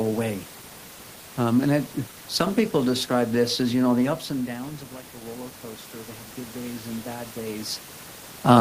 away. Um, and it, some people describe this as, you know, the ups and downs of like a roller coaster. They have good days and bad days.